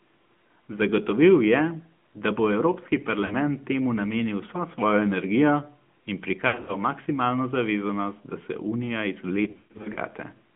Zagotovil je, da bo Evropski parlament temu namenil vso svojo energijo in prikazal maksimalno zavezanost, da se unija izvleče iz zagate.